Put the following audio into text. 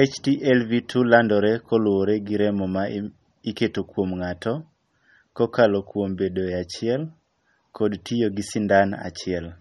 HTLV2 landore kaluwore gi remo ma iketo kuom ng'ato, kokalo kuom bedoe achiel, koda tiyo gi sindan achiel.